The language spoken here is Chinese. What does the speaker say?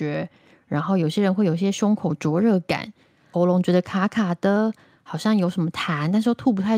觉，然后有些人会有一些胸口灼热感，喉咙觉得卡卡的，好像有什么痰，但是又吐不太